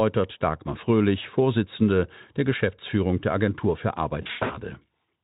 erläutert Dagmar Fröhlich, Vorsitzende der Geschäftsführung der Agentur für Arbeit Stade.